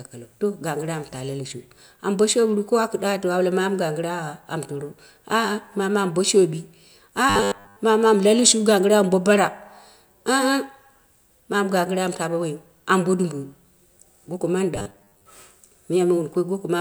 ka lau to gigɨra amta la lasu shu, am bo showiru ko aku ɗako? Aɓale a a mamu gangɨre an toro, a- a mamu amnbo sho bi a- a, mamu an lalushu am bo bara, ga mamu gangɨre am to bo woyiu ambo dumbo, mandang, miyai me wun koi goko